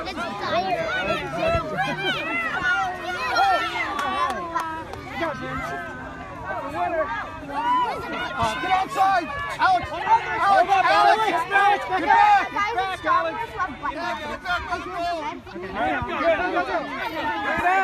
get outside! Alex! Alex! Alex! Alex! Alex! Alex! Alex! Alex! Alex! Go